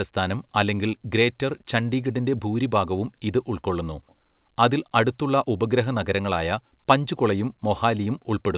തലസ്ഥാന അല്ലെങ്കിൽ ഗ്രേറ്റർ ചണ്ഡീഗഢിന്റെ ഭൂരിഭാഗവും ഇത് ഉൾക്കൊള്ളുന്നു, അതിൽ അടുത്തുള്ള ഉപഗ്രഹ നഗരങ്ങളായ പഞ്ച്കുളയും മൊഹാലിയും ഉൾപ്പെടുന്നു.